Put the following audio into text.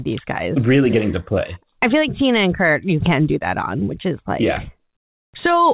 these guys. Really getting to play. I feel like Tina and Kurt, you can do that on, which is like yeah. So